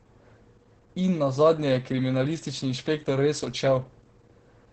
In nazadnje je kriminalistični inšpektor res odšel.